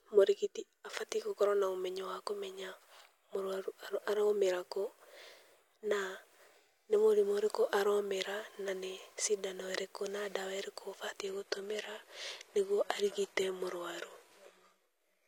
Mũrigiti abatiĩ gũkorwo na ũmenyo wa kũmenya mũrwaru aromera kũ, na nĩ mũrimũ ũrĩkũ aromera, na nĩ cindano ĩrĩkũ na dawa ĩrĩkũ ũbatiĩ gũtũmĩra, nĩguo arigite mũrwaru.